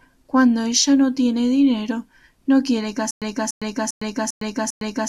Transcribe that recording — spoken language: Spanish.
cuando ella no tiene dinero, no quiere